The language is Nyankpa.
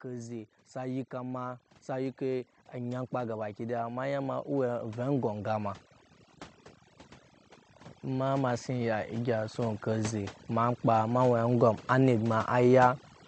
sa yika ma sa yike nyamkpa gabakida ema ya ma owe avɛ aŋgom enga ma ema ma ema si ya egya oŋke ze em kpaa ema we aŋgom anit ma ya